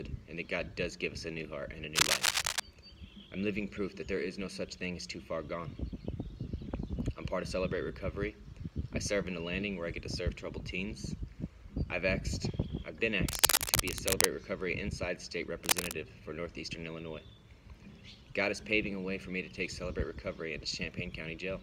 and that God does give us a new heart and a new life. I'm living proof that there is no such thing as too far gone. I'm part of Celebrate Recovery I serve in a landing where I get to serve troubled teens. I've asked, I've been asked to be a Celebrate Recovery Inside State Representative for Northeastern Illinois. God is paving a way for me to take Celebrate Recovery into Champaign County Jail.